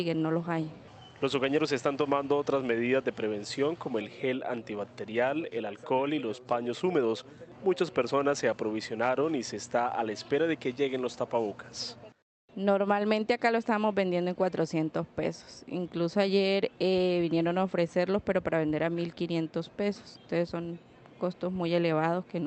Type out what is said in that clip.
no los hay. Los ocañeros están tomando otras medidas de prevención como el gel antibacterial, el alcohol y los paños húmedos. Muchas personas se aprovisionaron y se está a la espera de que lleguen los tapabocas. Normalmente acá lo estamos vendiendo en 400 pesos. Incluso ayer eh, vinieron a ofrecerlos, pero para vender a 1.500 pesos. Entonces son costos muy elevados que